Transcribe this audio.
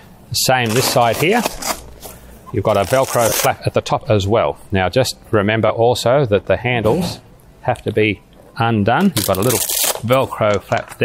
Same this side here. You've got a Velcro flap at the top as well. Now just remember also that the handles have to be undone, you've got a little Velcro flap